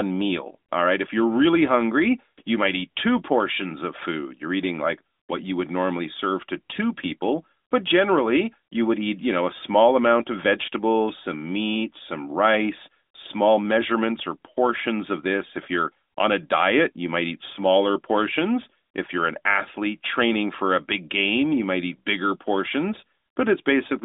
meal. All right. If you're really hungry, you might eat two portions of food. You're eating like what you would normally serve to two people. But generally, you would eat, you know, a small amount of vegetables, some meat, some rice, small measurements or portions of this. If you're on a diet, you might eat smaller portions. If you're an athlete training for a big game, you might eat bigger portions. But it's basically